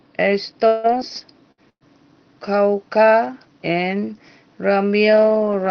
Astons Koka and Rimmel